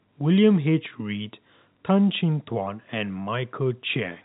William H Read Tan Chin Tuan and Michael Chiang